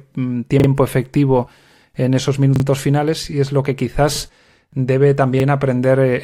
mm, tiempo efectivo en esos minutos finales y es lo que quizás debe también aprender eh,